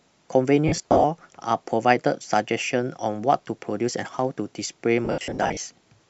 convenience store are provided suggestion on what to produce and how to display merchandise